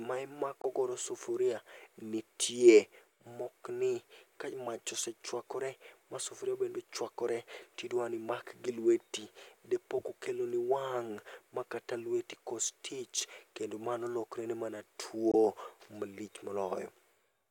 imakogodo sufuria nitie. Mokni ka mach osechwakore ma sufuria bende ochwakore, tidwani imak gi lweti. Dipo kokeloni wang' ma kata lweti kos tich, kendo mano lokorene mana tuo malich moloyo.